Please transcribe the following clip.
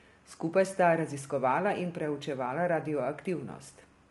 Skupaj sta raziskovala in preučevala radioaktivnost.